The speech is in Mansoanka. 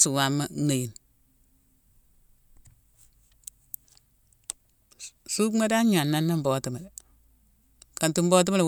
wama nhéyine. Suukma dan gna nané mbotuma. Kantun mbotuma